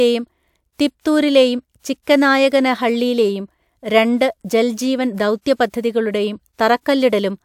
തിപ്തൂരിലെയും ചിക്കനായകനഹള്ളിയിലെയും രണ്ട് ജൽ ജീവൻ ദൗത്യ പദ്ധതികളുടെയും തറക്കല്ലിടലും